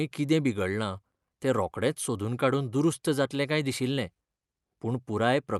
कितें बिगडलां तें रोखडेंच सोदून काडून दुरुस्त जातलें काय दिशिल्लें. पूण पुराय